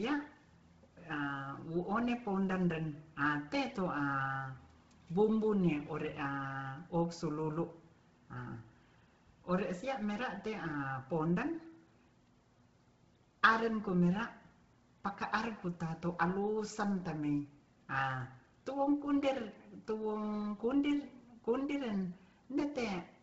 si'a a wu'one pondan ren a'teto'a bumbunei ore'a oksuluru' a ore'sia mera'te'a pondan aren kumera' paka arkutato alussantamei a tuwong kunder tuwong kundir- ndete